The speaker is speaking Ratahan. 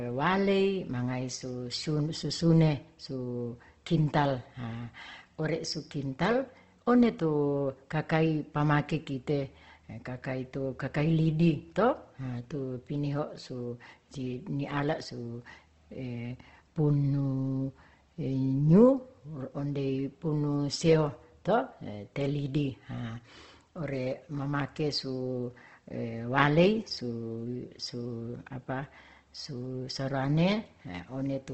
waley, mangaisu susune su kintal. Ore' su kintal one tu kakai pamake kite, kakati tu kakai lidi to tu piniho su ni alaa su punungnyu mor ondey punu seho, te lidi. ore' mamake su waley su saruaney one tu